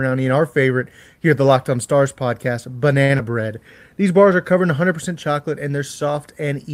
brownie, and our favorite here at the Locked on Stars podcast, banana bread. These bars are covered in 100% chocolate and they're soft and